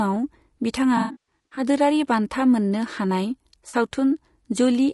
उनाव बिथाङा हादोरारि बान्था मोननो हानाय सावथुन ज'लि